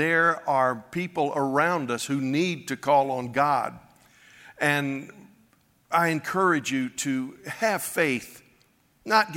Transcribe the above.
there are people around us who need to call on God. And I encourage you to have faith, not